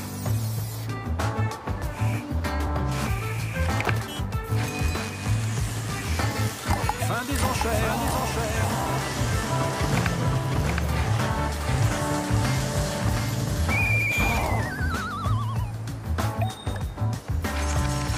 fin des enchères.